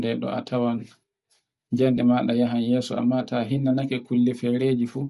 nde, a tawan jande maɗa yahan yeso amma ta hinnanake kulle fereji fu